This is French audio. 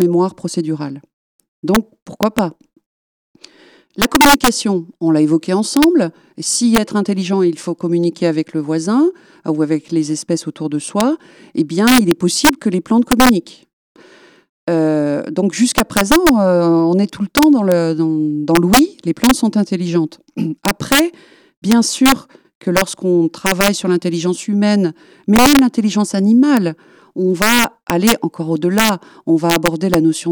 mémoire procédurale. Donc, pourquoi pas la communication, on l'a évoqué ensemble. Si être intelligent, il faut communiquer avec le voisin euh, ou avec les espèces autour de soi, eh bien, il est possible que les plantes communiquent. Euh, donc jusqu'à présent, euh, on est tout le temps dans dans l'ouïe. Les plantes sont intelligentes. Après, bien sûr que lorsqu'on travaille sur l'intelligence humaine, mais même l'intelligence animale, on va aller encore au-delà, on va aborder la notion